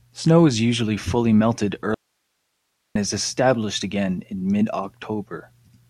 Snow is usually fully melted early is established again in mid-October.